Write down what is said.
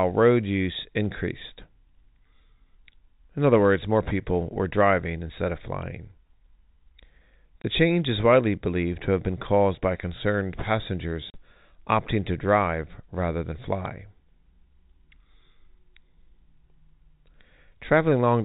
road use increased. In other words, more people were driving instead of flying. The change is widely believed to have been caused by concerned passengers opting to drive rather than fly. Traveling long